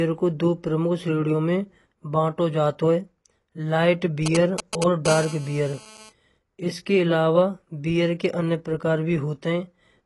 को दो प्रमुख श्रेणियों में बाँटि जातो हैं। लाइट बीयर और डार्क बीयर। इसके अलावा बीयर के अन्य प्रकार भी होते हैं।